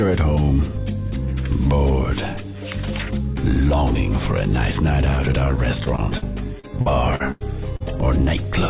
you're at home, bored, longing for a nice night out at our restaurant, bar, or nightclub.